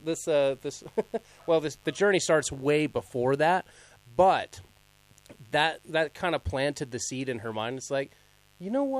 this uh, this well this the journey starts way before that, but that that kind of planted the seed in her mind. It's like, you know